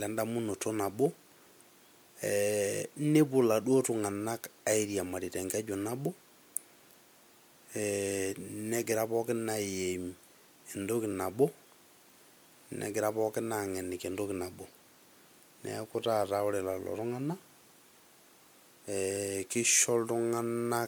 ile ndamunoto nabo ee nepuo iladuoo tunganak airimari tenkeju nabo , ee negira pookin a aim entoki nabo, negira pookin ageniki entoki nabo , niaku taata ore lelo tunganaka ,keisho iltunganak